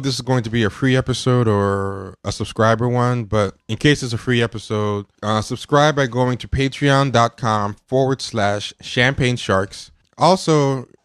this is going to be a free episode or a subscriber one, but in case it's a free episode, uh, subscribe by going to patreon.com forward slash champagne sharks. Also,